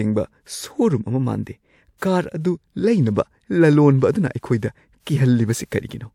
Showroom ꯑꯃ ꯃꯥꯟꯗꯦ꯫ Car ꯑꯗꯨ ꯂꯩꯅꯕ ꯂꯂꯣꯟꯕ ꯑꯗꯨꯅ ꯑꯩꯈꯣꯏꯗ ꯀꯤꯍꯜꯂꯤꯕꯁꯤ ꯀꯔꯤꯒꯤꯅꯣ?